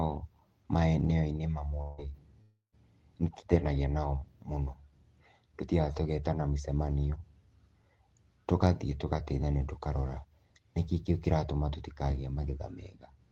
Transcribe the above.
nao maeneo-inĩ mamwe ĩ, nĩ tũtenagia nao mũno, tũthiaga tũgetana mĩcemanio tũgathiĩ tũgateithania tũkarora, nĩkĩĩ kĩu kĩratũma tũtikagĩe magetha mega?